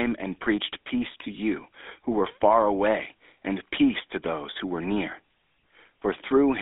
and preached peace to you who were far away, and peace to those who were near. For through